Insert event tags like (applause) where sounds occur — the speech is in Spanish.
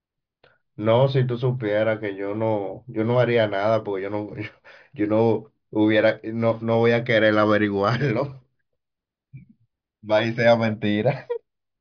No, si tú supieras que yo no, yo no haría nada porque yo no, (laughs) yo, yo no hubiera, no, no voy a querer averiguarlo. (laughs) Va y sea mentira.